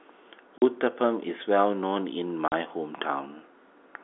Uthapam is well known in my hometown